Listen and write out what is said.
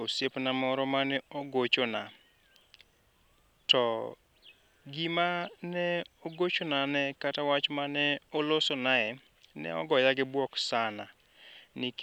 osiepna moro mane ogochona. To gima ne ogochonane kata wach mane olosonae ne ogoya gi buok sana,